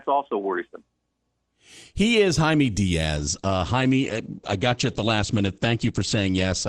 also worrisome. He is Jaime Diaz. Uh, Jaime, uh, I got you at the last minute. Thank you for saying yes.